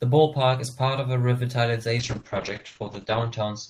The ballpark is a part of a revitalization project for the Downtown